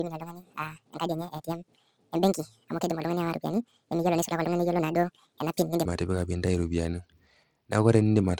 eiminie oltung'ani enkadi enye e ATM embenki amu keidim oltung'ani aawa iropiani imiyiolo neisulai naa duo oltung'ani oyiolo ena pin nindim atipika pee intai iropiani. Neaku ore eniindim